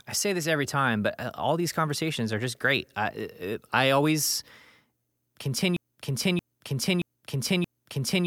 I say this every time, but uh, all these conversations are just great. I uh, uh, I always continue